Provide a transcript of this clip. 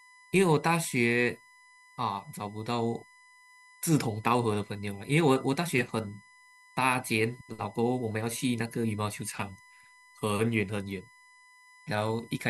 因为我大学啊找不到志同道合的朋友了，因为我我大学很搭肩，老后我们要去那个羽毛球场，很远很远。然后一开